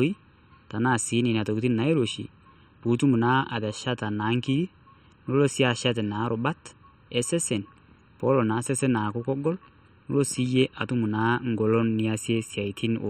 tanaa sii nena tokitin nairoshi putum naa atesheta naa inkiri nulo sii ashet naa irubat esesen polo naa sesen aaku kogol nulo siiyie atum naa ngolon niasie naa siaitin